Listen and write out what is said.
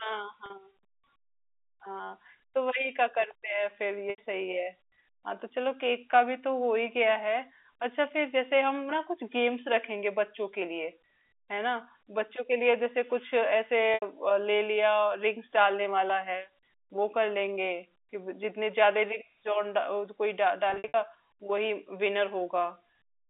हाँ हाँ हाँ तो वही का करते हैं फिर सही है हाँ तो चलो केक का भी तो हो ही गया है अच्छा फिर जैसे हम ना कुछ गेम्स रखेंगे बच्चों के लिए है ना बच्चों के लिए जैसे कुछ ऐसे अ, ले लिया रिंग्स डालने वाला है वो कर लेंगे कि जितने ज्यादा रिंग्स जॉन डा, कोई डा, डालेगा वही विनर होगा